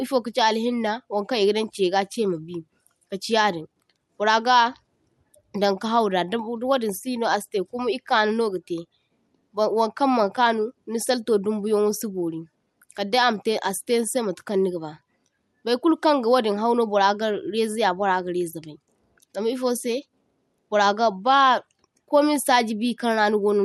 ifo kachi alhinna waŋkaŋ igadaŋ chega chemabi, kachiyadin boraga daŋkahauda dawu dawadinsino asite, kuma ikano nogate baŋ waŋkaŋmaŋ kaŋu nisalto dumbuyaŋwo sibori kadde amate asite nise matekaŋ nigaba. Baikulkaŋ gawadin hauno baraga rezaya borage rezabai, zam ifose boraga ba komin sajibi kaŋra nigono